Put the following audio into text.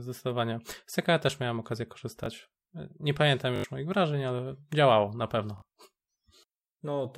zdecydowanie. Z CK też miałem okazję korzystać. Nie pamiętam już moich wrażeń, ale działało na pewno. No, to